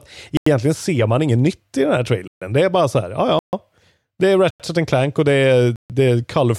att egentligen ser man inget nytt i den här trailern. Det är bara så här, ja, ah, ja. Det är Ratchet Clank och det är, det är colorful